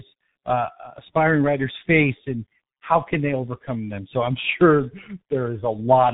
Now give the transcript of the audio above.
uh, aspiring writers face, and how can they overcome them? So, I'm sure there is a lot